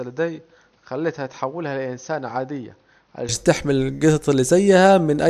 دي، خليتها تحولها لانسانة عاديةـ عشان تحمي الجطط الي زيها من